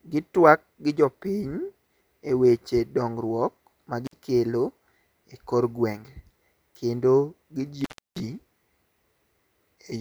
Gitwak gi jopiny e weche dongruok ma gikelo e kor gwenge kendo gijiwo jii e